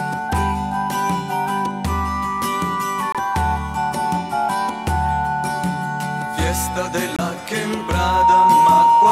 festa della Chembrada, ma